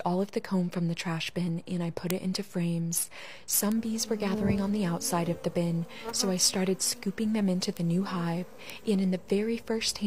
all of the comb from the trash bin and I put it into frames. Some bees were gathering on the outside of the bin, so I started scooping them into the new hive, and in the very first